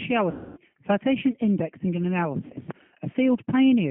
specialty: citation indexing and analysis, a field pioneered